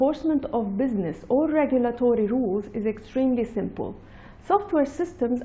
enforcement of business or regulatory rules is extremely simple. Software systems